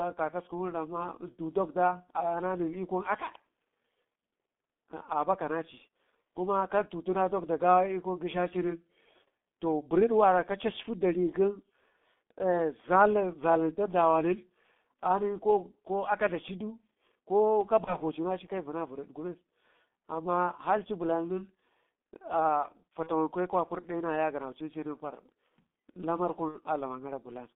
kakasku wun ramma i'ntu dakda ayana nən ikun aka abakanaci, kuma gantutu na dakda gawa i'kun gə shaci nen to bərid wara ka cacpi nen zaluntan dawa nen anii ko aka dacidu ko ka bakofinaci kaivuna bəri dgu men halci blan nen fatawenke ka purdai na yaganaucincinen par lamar kun adlam gara blan